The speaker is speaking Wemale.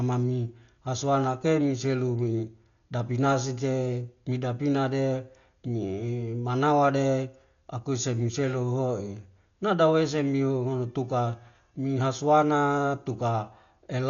namami hasuanake niselini dapinasike pidapinade ni manawa de akuse miselo hohoe. Na dawese ni honotuka ni hasuana tuka